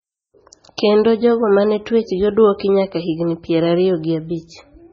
Kendo jogo ma ne twechgi odwoki nyaka higni pier ariyo gi abich